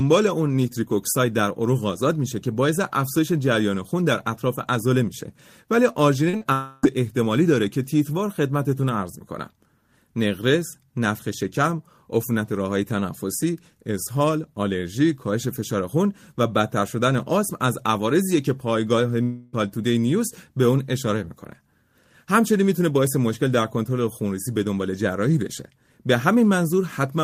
دنبال اون نیتریک اکساید در عروق آزاد میشه که باعث افزایش جریان خون در اطراف عضله میشه ولی آرژینین احتمالی داره که تیتوار خدمتتون عرض میکنم نقرس، نفخ شکم، عفونت راههای تنفسی، اسهال، آلرژی، کاهش فشار خون و بدتر شدن آسم از عوارضیه که پایگاه مدیکال تودی نیوز به اون اشاره میکنه. همچنین میتونه باعث مشکل در کنترل خونریزی به دنبال جراحی بشه. به همین منظور حتما